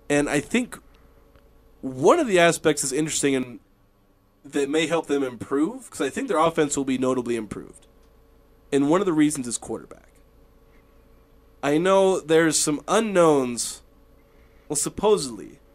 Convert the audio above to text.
and I think one of the aspects is interesting and that may help them improve because I think their offense will be notably improved. And one of the reasons is quarterback. I know there's some unknowns. Well, supposedly,